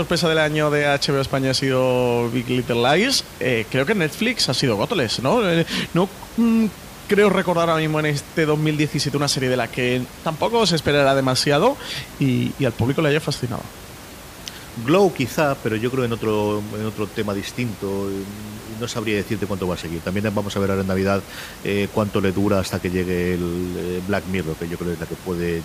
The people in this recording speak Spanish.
sorpresa del año de HBO España ha sido Big Little Lies, eh, creo que Netflix ha sido Godless, ¿no? no mm, creo recordar ahora mismo en este 2017 una serie de la que tampoco se esperará demasiado y al público le haya fascinado. Glow quizá, pero yo creo en otro, tema distinto y no sabría decirte cuánto va a seguir. También vamos a ver ahora en Navidad eh, cuánto le dura hasta que llegue el eh, Black Mirror, que yo creo es la que puede